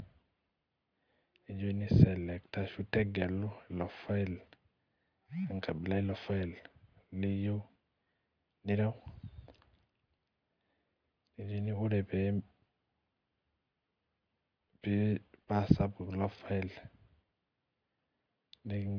nikijokini iselctor ashu tegelu enkarna ilofile niyieu nireu , nikijoki ore paa sapuk ilofile nekingirae